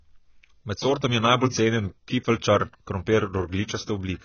Med sortami je najbolj cenjen kifeljčar, krompir rogljičaste oblike.